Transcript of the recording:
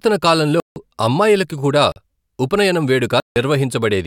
కాలంలో, అమ్మాయిలకు కూడా ఉపనయనం వేడుక నిర్వహించబడేది.